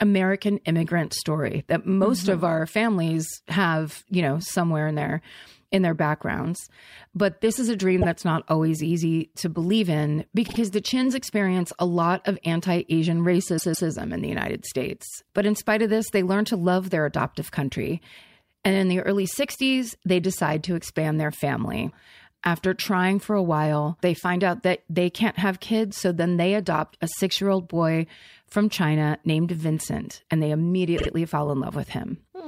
American immigrant story that most mm-hmm. of our families have, you know, somewhere in their in their backgrounds. But this is a dream that's not always easy to believe in because the Chins experience a lot of anti-Asian racism in the United States. But in spite of this, they learn to love their adoptive country. And in the early 60s, they decide to expand their family. After trying for a while, they find out that they can't have kids, so then they adopt a six year old boy from China named Vincent, and they immediately fall in love with him.